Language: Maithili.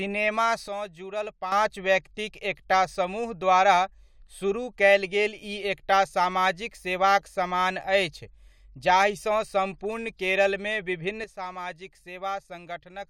सिनेमासँ जुड़ल पाँच व्यक्तिक एकटा समूह द्वारा सुरुह कयल गेल ई एकटा सामाजिक सेवाक समान अछि जाहिसँ सम्पूर्ण केरलमे विभिन्न सामाजिक सेवा संगठनक